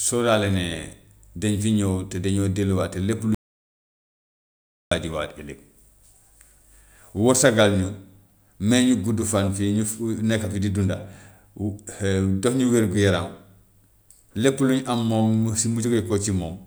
sóoraale ne dañ fi ñëw te dañoo delluwaat te lépp lu laajiwaat ëllëg, wërsagal ñu, may ñu gudd fan fii ñu nekk fi di dunda, we- jox ñu wér-gu-yaram, lépp luy am moom mu si mu jugee koo ci moom,